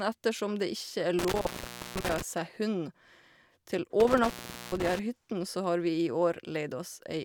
ettersom det ikke er seg hund til hyttene, så har vi i år leid oss ei